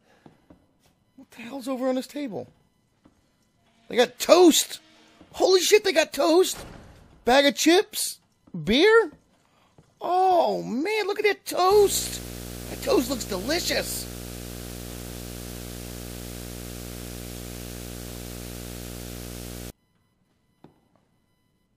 What the hell's over on this table? They got toast. Holy shit, they got toast. Bag of chips, beer. Oh man, look at that toast. That toast looks delicious.